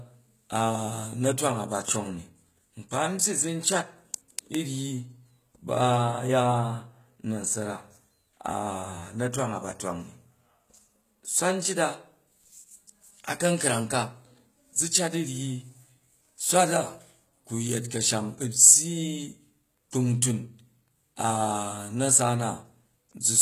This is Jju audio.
na̱twang a ba cong i, nkpa na byyi zu n cat u̱ ryyi ba ya nasara na̱twang a ba twang i, swat njit da a kunkrang ka, zu cat u ryyi swat a ku yet ka̱sham u̱ byyi kpung tun na̱sa na zu